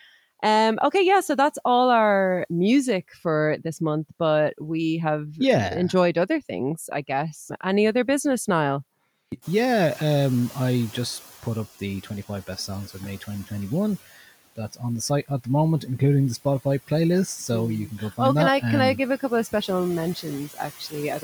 Um, okay, yeah, so that's all our music for this month, but we have yeah. enjoyed other things, I guess. Any other business, Niall? Yeah, um, I just put up the 25 best songs of May 2021. That's on the site at the moment, including the Spotify playlist. So hmm. you can go find oh, can that. I, can I um, give a couple of special mentions, actually? I'd